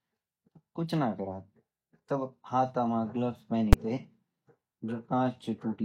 तो कुइछ न करा हाथ मा ग्लोब्स फेनीते जो कांचची टुटीयू